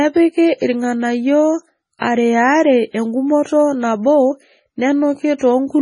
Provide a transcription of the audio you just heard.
Nepiki irng'anayio aariaare engumoto nabo nenuki too